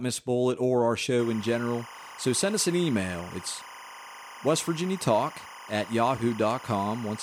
Miss Bullett or our show in general. So send us an email. It's West Virginia Talk at yahoo.com. Once